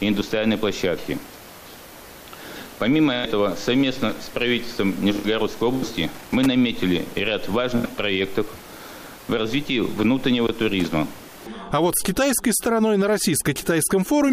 и индустриальной площадки. Помимо этого, совместно с правительством Нижегородской области мы наметили ряд важных проектов в развитии внутреннего туризма – а вот с китайской стороной на российско-китайском форуме